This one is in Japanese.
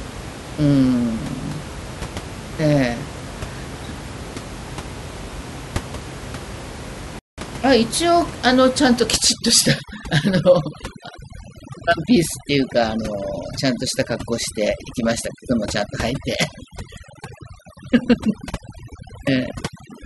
うん。ええ。あ、一応、あの、ちゃんときちっとした、あの、ワンピースっていうか、あの、ちゃんとした格好して行きました。靴もちゃんと履いて。ええ